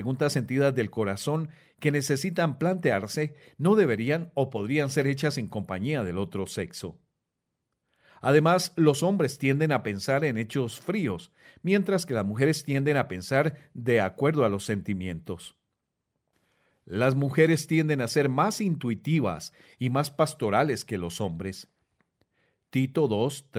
preguntas sentidas del corazón que necesitan plantearse no deberían o podrían ser hechas en compañía del otro sexo. Además, los hombres tienden a pensar en hechos fríos, mientras que las mujeres tienden a pensar de acuerdo a los sentimientos. Las mujeres tienden a ser más intuitivas y más pastorales que los hombres. Tito II,